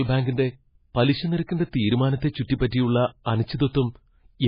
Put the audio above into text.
ബാങ്കിന്റെ പലിശനിരക്കിന്റെ തീരുമാനത്തെ ചുറ്റിപ്പറ്റിയുള്ള അനിശ്ചിതത്വം